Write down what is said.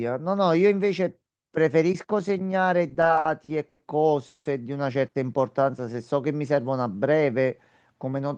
No, no, io invece preferisco segnare dati e cose di una certa importanza se so che mi servono a breve come note